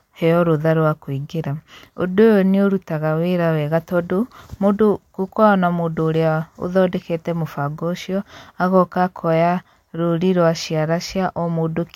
rũtha rwa kũingĩra. Ũndũ ũyũ nĩ ũrutaga wĩra wega tondũ, mũndũ gũkoragwo na mũndũ ũrĩa ũthondekete mũbango ũcio agoka akoya rũri rwa ciara cia o mũndũ